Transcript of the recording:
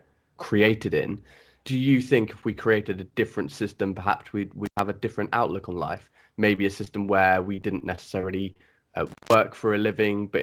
created in. Do you think if we created a different system, perhaps we'd we'd have a different outlook on life? Maybe a system where we didn't necessarily work for a living, but